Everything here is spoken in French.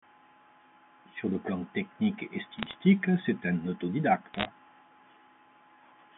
Sur le plan technique et stylistique, c'est un autodidacte.